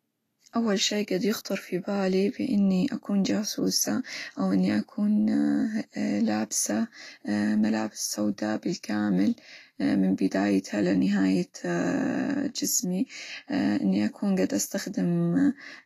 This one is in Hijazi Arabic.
أول شي قد يخطر في بالي بإني أكون جاسوسة، أو إني أكون لابسة ملابس سوداء بالكامل من بداية لنهاية جسمي إني أكون قد أستخدم